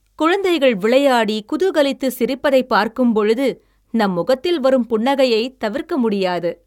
குழந்தைகள் விளையாடி குதூகலித்து சிரிப்பதை பார்க்கும் பொழுது நம் முகத்தில் வரும் புன்னகையை தவிர்க்க முடியாது